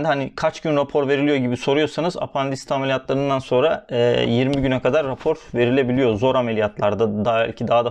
de hani kaç gün rapor veriliyor gibi soruyorsanız apandisit ameliyatlarından sonra e, 20 güne kadar rapor verilebiliyor. Zor ameliyatlarda daha, belki daha da